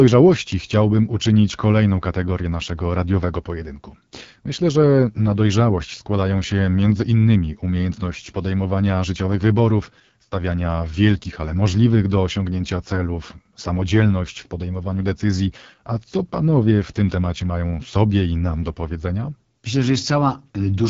dojrzałości chciałbym uczynić kolejną kategorię naszego radiowego pojedynku. Myślę, że na dojrzałość składają się między innymi umiejętność podejmowania życiowych wyborów, stawiania wielkich, ale możliwych do osiągnięcia celów, samodzielność w podejmowaniu decyzji. A co panowie w tym temacie mają sobie i nam do powiedzenia? Myślę, że jest cała y, duża,